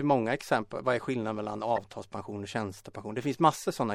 ju många exempel, vad är skillnaden mellan avtalspension och tjänstepension? Det finns massor sådana